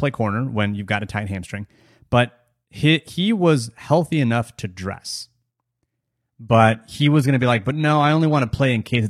play corner when you've got a tight hamstring, but he, he was healthy enough to dress. But he was going to be like, but no, I only want to play in case it's